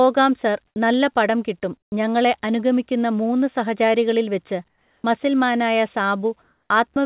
പോകാം സാർ നല്ല പടം കിട്ടും ഞങ്ങളെ അനുഗമിക്കുന്ന മൂന്നു സഹചാരികളിൽ വെച്ച് മസിൽമാനായ സാബു